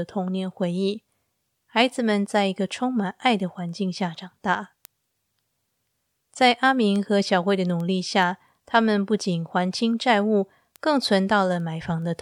童年回忆。孩子们在一个充满爱的环境下长大。在阿明和小慧的努力下，他们不仅还清债务，更存到了买房的